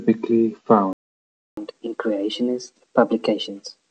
typically found in creationist publications.